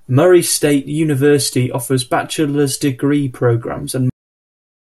Murray State University offers bachelor's degree programs and